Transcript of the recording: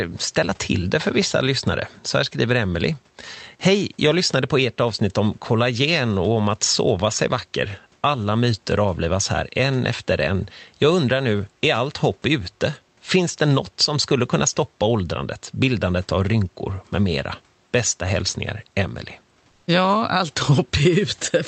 ställa till det för vissa lyssnare. Så här skriver Emily. Hej, jag lyssnade på ert avsnitt om kollagen och om att sova sig vacker. Alla myter avlivas här, en efter en. Jag undrar nu, är allt hopp ute? Finns det något som skulle kunna stoppa åldrandet, bildandet av rynkor med mera? Bästa hälsningar, Emelie. Ja, allt hopp är ute